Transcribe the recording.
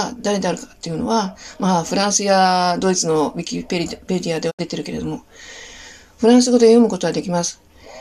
誰であるかっていうのは、まあ、フランスやドイツのウィキペディアで出てるけれども、フランス語で読むことはできます。